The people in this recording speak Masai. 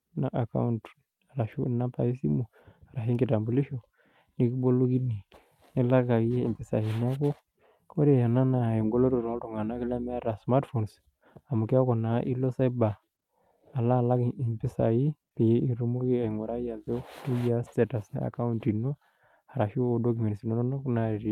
arashu inambai esimu arashu enkitambulisho, nikibolokini nilak naa iyie impisai. Neeku wore ena naa engoloto tooltunganak lemeeta smartphone amu keeku naa ilo cyber, alo alak impisai pee itumoki aingurai ajo keyia status e account ino, arashu documents inonok natii